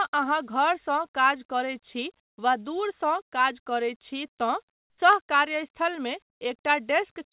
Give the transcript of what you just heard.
अहाँ घरसँ काज करैत छी वा दूरसँ काज करैत छी, तँ सह कार्यस्थलमे एकटा डेस्क